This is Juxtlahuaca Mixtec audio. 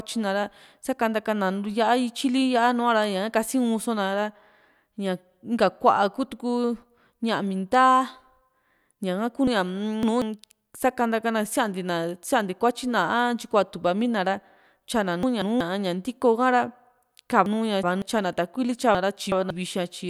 na ra sakantaka na lu yá´a ityíli nùù a´ra ñaka kasi uun so´na ra ña inka kuaa kutuku ñámi ndaa ñaka kunu ñaa-m sakanta na siantena siante kuatyi na a ntyi kuaa tu´va mii na ra tyana nùù ña nti´ko ka´ra ka´va nuuña tyaa´na takuili ra tyi vixi a tyi